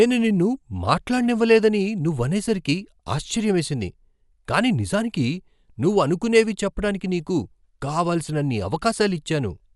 నేను నిన్ను మాట్లాడనివ్వలేదని నువ్వనేసరికి ఆశ్చర్యమేసింది, కానీ నిజానికి నువ్వు అనుకునేవి చెప్పటానికి నీకు కావలసినన్ని అవకాశాలిచ్చాను.